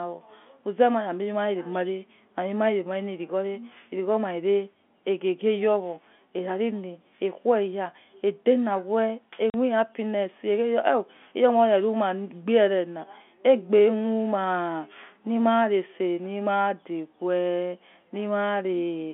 mawo aimema remare li iregwo re cune ighai ghai yowo eweya, idelaghue emi happy eghe o oh! Iyo ma ore ruma gbe irela, aigbe khuma ma itse lima deghue limare